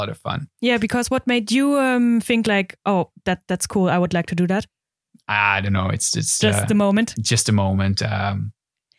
lot of fun yeah because what made you um, think like oh that that's cool i would like to do that I don't know. It's it's just uh, the moment. Just a moment. Um,